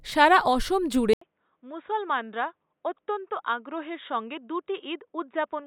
সারা অসম জুড়ে মুসলমানরা অত্যন্ত আগ্রহের সঙ্গে দুটি ঈদ উদযাপন